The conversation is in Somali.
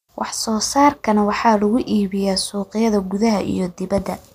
wax soo saarkana waxaa lagu iibiyaa suuqyada gudaha iyo dibadda.